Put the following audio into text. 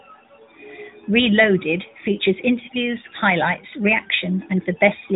Reloaded features interviews, highlights, reaction and the best